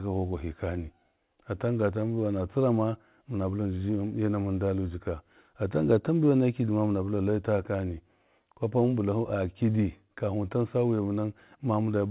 vɔgwahɨ kanɨ hatanga tambe wana tsɨra ma mɨna bɨlahu njɨ ena mɨndalu jika, hatenga tambe wana kɨdɨ ma mɨna lalle takakanɨ kwapa mɨn bɨlalu a kɨdɨ kafɨn mɨn tansa wɨya mɨnam ma mɨnda bɨ